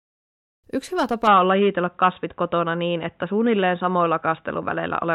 Yksi hyvä tapa on lajitella kasvit kotona niin, että suunnilleen samoilla kasteluväleillä